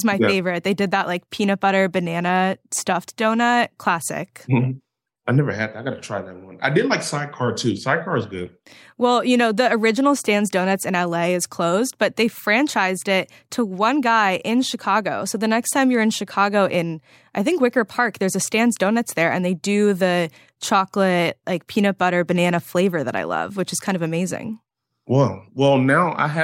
my yeah. favorite. They did that like peanut butter banana stuffed donut, classic. Mm-hmm. I never had that. I gotta try that one. I did like Sidecar too. Sidecar is good. Well, you know, the original Stan's Donuts in LA is closed, but they franchised it to one guy in Chicago. So the next time you're in Chicago in I think Wicker Park, there's a Stan's Donuts there and they do the chocolate, like peanut butter banana flavor that I love, which is kind of amazing. Well, well, now I have